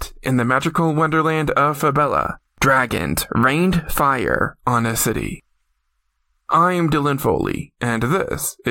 in the magical wonderland of Fabella, dragons rained fire on a city. I'm Dylan Foley, and this